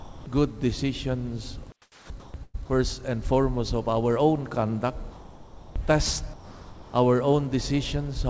good decisions first and foremost of our own conduct, test our own decisions,